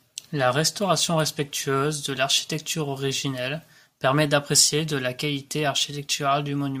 La restauration respectueuse de l'architecture originelle, permet d'apprécier de la qualité architecturale du monument.